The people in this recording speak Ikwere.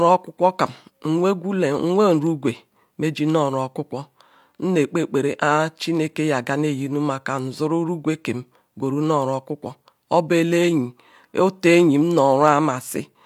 oru okukwo kam nwegulem ru-igwe noh ku okukwo nne ekpe ekpere hah chineke na neh eyinum akah anzuru igwe kem gwere nah aru okukwo obu ele enyi otu enyi noh oou amasi